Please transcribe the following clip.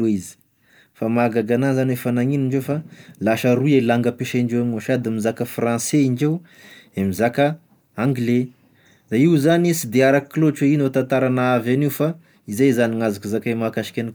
aloha izy, fa mahagaga agnah zany hoe fa gnagnino indreo fa lasa roy e langues ampiasaindreo amign'ao, sady mizaka français indreo no mizaka anglais, da io zany sy de arako loatra hoe ino tantara nahaavy agn'io izay zany gn'azoko zakay mahakasiky